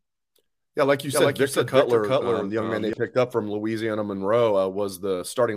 Yeah, like you said, Victor Cutler, um, the young man they picked up from Louisiana Monroe, uh, was the starting